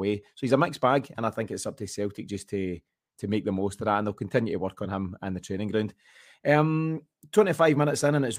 away. So he's a mixed bag, and I think it's up to Celtic just to to make the most of that, and they'll continue to work on him and the training ground. Um, 25 minutes in and it's